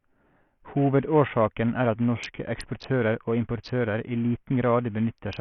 Hovedårsaken er at norske eksportører og importører i liten grad benytter